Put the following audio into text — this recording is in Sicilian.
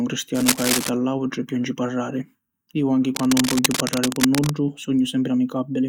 un cristianu ca evita a l’autri pi ‘un ci parrari. Iu anchi quannu ‘un vogghiu parrari cu nuddu, sugnu sempri amicabili